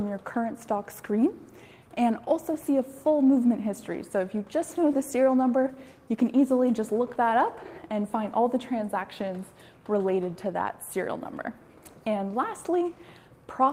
your current stock screen and also see a full movement history. So if you just know the serial number, you can easily just look that up and find all the transactions related to that serial number. And lastly,